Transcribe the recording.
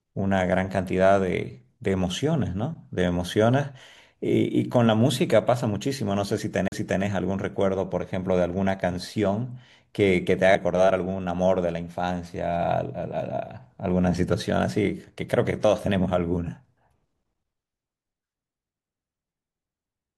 una gran cantidad de, de emociones, ¿no? De emociones. Y, y con la música pasa muchísimo. No sé si tenés algún recuerdo, por ejemplo, de alguna canción que, que te haga recordar algún amor de la infancia, al- al- al- alguna situación así, que creo que todos tenemos alguna.